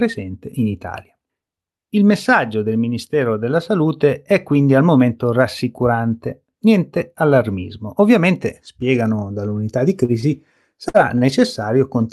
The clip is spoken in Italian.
presente in Italia. Il messaggio del Ministero della Salute è quindi al momento rassicurante, niente allarmismo. Ovviamente, spiegano dall'unità di crisi, sarà necessario